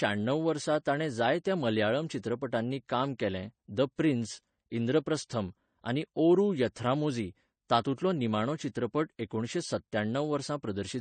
श्याणव वर्सा ताणें जायत्या मलयाळम चित्रपटांनी काम केलें द प्रिन्स, इंद्रप्रस्थम, आनी ओरू यथ्रामोझी, तातूंतलो निमाणो चित्रपट एकुणशे सत्याणव वर्सा प्रदर्शीत